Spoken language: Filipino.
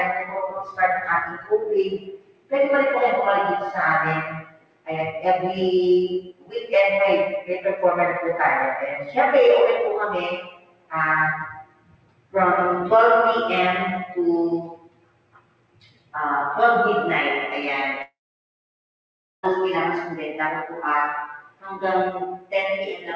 dito po start ang ating COVID. Pwede pa rin po kayo bumalik sa amin. Ayan, every weekend may, may performer na po tayo. Ayan, syempre, open po kami uh, from 12 p.m. to uh, ah, 12 midnight. Ayan, rules kailangan